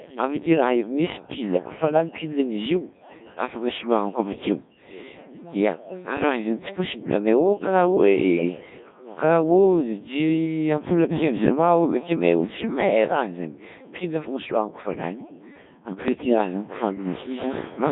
avakeo raha io misy pile kôfa lany pile anizio afaka soloàna koa avakeo ia zany ary raha zany tsy possible may o karaha kara ô hoe ampoule ampiasay amy jirama ka o may tsy may raha zany pile fôgna soloàna kôfa lan,y ampiretina raha zany kôfa andro mahizigny